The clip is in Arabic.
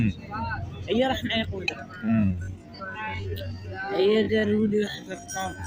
هي راح معايا قوي هي داروا لي واحد الطونطون